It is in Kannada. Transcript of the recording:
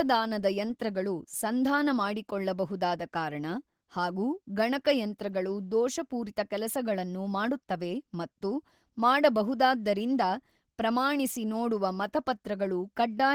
ಮತದಾನದ ಯಂತ್ರಗಳು ಸಂಧಾನ ಮಾಡಿಕೊಳ್ಳಬಹುದಾದ ಕಾರಣ ಹಾಗೂ ಗಣಕಯಂತ್ರಗಳು ದೋಷಪೂರಿತ ಕೆಲಸಗಳನ್ನು ಮಾಡುತ್ತವೆ ಮತ್ತು ಮಾಡಬಹುದಾದ್ದರಿಂದ ಪ್ರಮಾಣಿಸಿ ನೋಡುವ ಮತಪತ್ರಗಳು